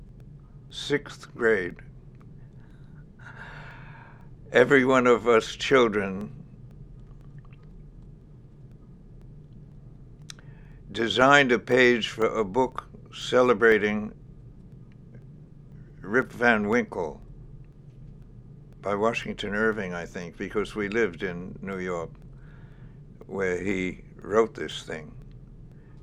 sixth grade, every one of us children designed a page for a book celebrating Rip Van Winkle by Washington Irving, I think, because we lived in New York where he wrote this thing